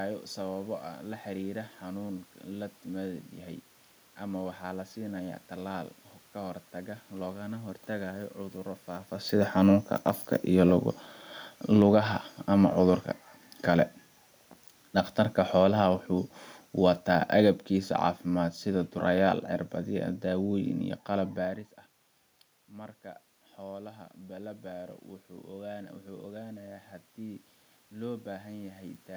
sababo la xiriira xanuun la tuhunsan yahay, ama waxaa la siinayaa tallaal ka hortag ah oo looga hor tagayo cudurro faafa sida xanuunka afka iyo lugaha ama cudurka anthrax. Dhakhtarka xoolaha wuxuu wataa agabkiisa caafimaad sida durayaal, irbadaha, daawooyinka iyo qalab baaris ah. Marka uu xoolaha baaro, wuxuu go’aansadaa haddii loo baahan yahay